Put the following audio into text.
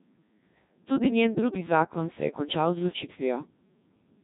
Tudi njen drugi zakon se je končal z ločitvijo.